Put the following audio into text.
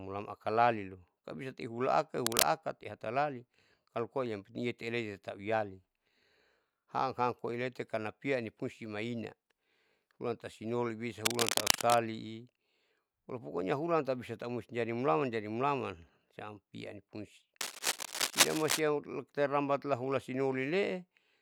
hamulam akalali lo tambisati hulaaka ihatalali kalo koa iayam iatau iyali koinei karna pia bipungsi maina hulan tausinoli bisa huan tahu salii hulan okonya hulan tahu musti jadi mulaman jadi mulaman siam ian nipungsi, sinamalusia loto tarlambat lahula sinoli lee